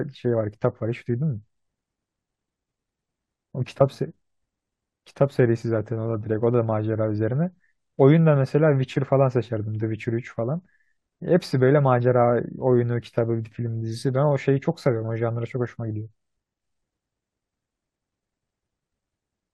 pla- şey var, kitap var. Hiç duydun mu? O kitap se- Kitap serisi zaten o da direkt o da macera üzerine. Oyunda mesela Witcher falan seçerdim. The Witcher 3 falan. Hepsi böyle macera oyunu, kitabı, film dizisi. Ben o şeyi çok seviyorum. O janra çok hoşuma gidiyor.